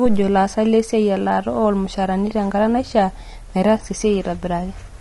Keitukuj ilaasak lesiai elaata oo lmshaara tenkata naishia meetasa esai aitobiraki